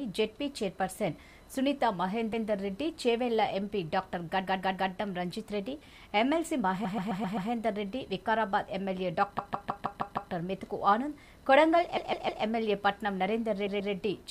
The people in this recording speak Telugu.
ZP chairperson Sunitha Mahender Reddy Chevella MP doctor Gaddam Ranjith Reddy MLC Mahender Reddy Vikarabad MLA doctor Methuku Anand Kodangal MLA Patnam Narender Reddy